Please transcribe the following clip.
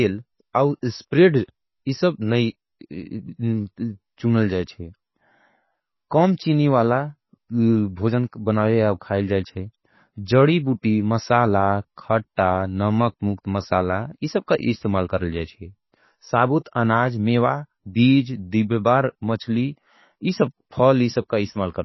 तेल और स्प्रेड इससे नहीं चुनल जाएचे। कम चीनी वाला भोजन बनावे खायल जाएचे। जड़ी बुटी, मसाला, खटा, नमक मुक्त, मसाला इससे का इस्तमाल करल जाएचे। साबुत, अनाज, मेवा, बीज, दिवेबार, मचली इससे फल इससे का इस्तमाल